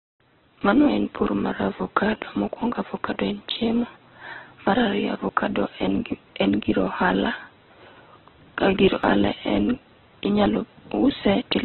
Mano en pur mar avokado. Mokuongo avokado en chiemo. Mar ariyo avokado en gir en gir ohala. Ka gir ohala en inyalo use to